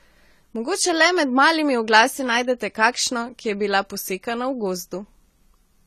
Mogoče le med malimi oglasi najdete kakšno, ki je bila posekana v gozdu.